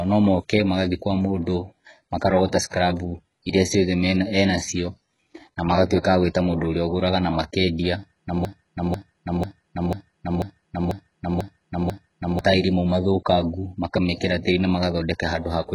o, no moke magathiĩ kwa mũndũ akarogota cikirambu iria ciothe enacio na magatũika agũita mũndũ ũrĩa ũgũraga na makendia na mũndũ mataĩri maũ mathũkangũ makamekĩra tĩrĩ na magathondeka handũ ha